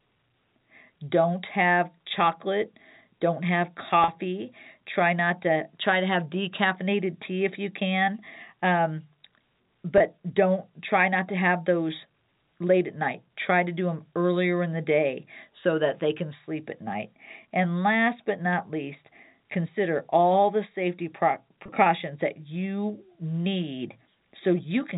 Don't have chocolate, don't have coffee. Try not to try to have decaffeinated tea if you can. Um, but don't try not to have those late at night. Try to do them earlier in the day so that they can sleep at night. And last but not least, consider all the safety pro- precautions that you need so you can